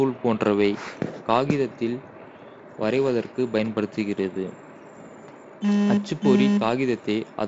தூள் போன்றவை காகிதத்தில் வரைவதற்குப் பயன்படுத்துகிறது. அச்சுப்பொறி காகிதத்தை